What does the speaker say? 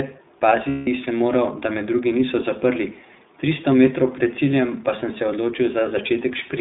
paziti sem moral, da me drugi niso zaprli, tristo metrov pred ciljem pa sem se odločil za začetek